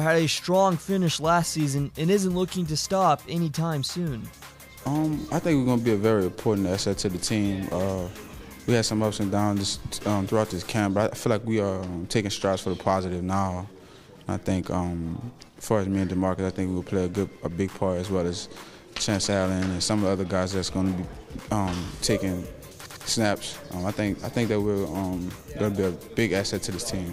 had a strong finish last season and isn't looking to stop anytime soon. Um, I think we're going to be a very important asset to the team. Uh, we had some ups and downs this, um, throughout this camp, but I feel like we are um, taking strides for the positive now. I think um, as far as me and Demarcus, I think we will play a good, a big part as well as Chance Allen and some of the other guys that's going to be um, taking snaps. Um, I think I think that we're um, going to be a big asset to this team.